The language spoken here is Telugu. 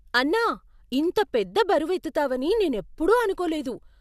అన్నా! ఇంత పెద్ద బరువెత్తుతావని నేనెప్పుడూ అనుకోలేదు,